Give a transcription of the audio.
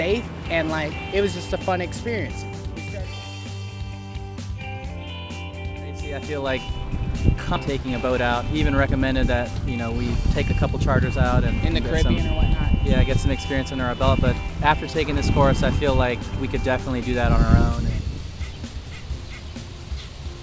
safe, and like, it was just a fun experience. I feel like comfortable taking a boat out. He even recommended that you know we take a couple charters out and in the Caribbean some, or whatnot. Yeah, get some experience under our belt. But after taking this course, I feel like we could definitely do that on our own.